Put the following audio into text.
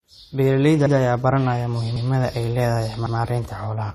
Beeralayda ayaa baranaya muhiimadda ay leedahay maareynta xoolaha.